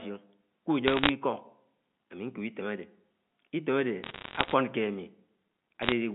kùjém ágwó ìkó. ítém adé àfón ké amí aliguo